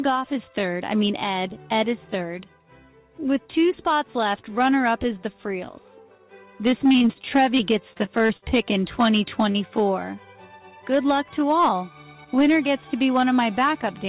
Goff is 3rd. I mean, Ed. Ed is 3rd. With two spots left, runner up is the Freels. This means Trevi gets the first pick in 2024. Good luck to all. Winner gets to be one of my backup